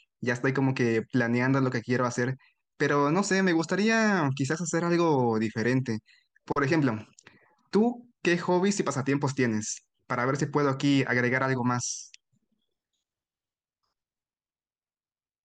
ya estoy como que planeando lo que quiero hacer, pero no sé, me gustaría quizás hacer algo diferente. Por ejemplo, ¿tú qué hobbies y pasatiempos tienes? Para ver si puedo aquí agregar algo más.